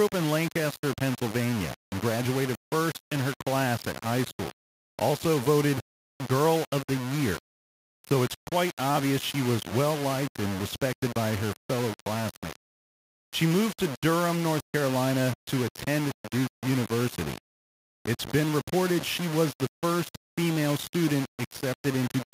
up in Lancaster, Pennsylvania, and graduated first in her class at high school. Also voted Girl of the Year. So it's quite obvious she was well liked and respected by her fellow classmates. She moved to Durham, North Carolina to attend Duke University. It's been reported she was the first female student accepted into